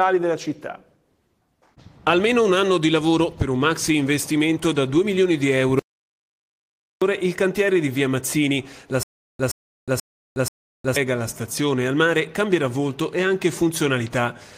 della città. Almeno un anno di lavoro per un maxi investimento da 2 milioni di euro. ore il cantiere di Via Mazzini. La collega la stazione al mare, cambierà volto e anche funzionalità.